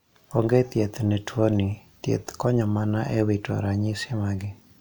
onge thieth ne tuo ni, thieth konyo mana e wito ranyisi mage